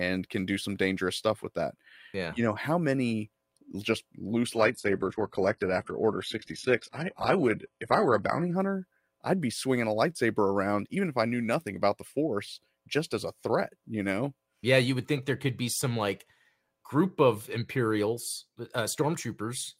and can do some dangerous stuff with that. Yeah. You know, how many just loose lightsabers were collected after Order 66? I I would if I were a bounty hunter, I'd be swinging a lightsaber around even if I knew nothing about the force just as a threat, you know. Yeah, you would think there could be some like group of Imperials, uh, uh stormtroopers,